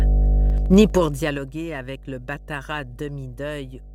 ni pour dialoguer avec le batara demi-deuil